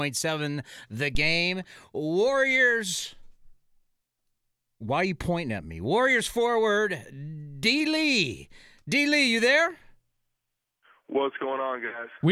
95.7, the game. Warriors, why are you pointing at me? Warriors forward, D Lee. D Lee, you there? What's going on, guys? We